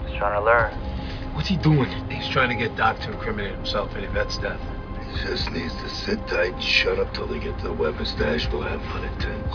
Just trying to learn. What's he doing? He's trying to get Doc to incriminate himself in Yvette's death. Just needs to sit tight and shut up till they get to the weapon stash. We'll have him on at 10. Why